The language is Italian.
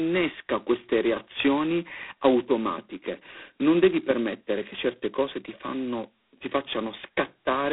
Disinnesca queste reazioni automatiche. Non devi permettere che certe cose ti fanno ti facciano scattare